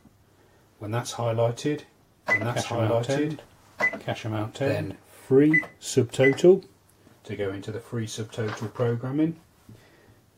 When that's highlighted, cash amount end, then free subtotal to go into the free subtotal programming,